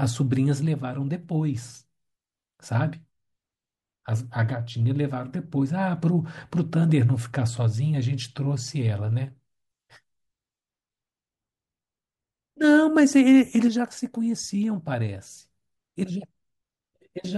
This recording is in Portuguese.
as sobrinhas levaram depois, sabe? As- a gatinha levaram depois. Ah, pro, pro Thunder não ficar sozinho, a gente trouxe ela, né? Não, mas ele- eles já se conheciam, parece. Eles já, eles já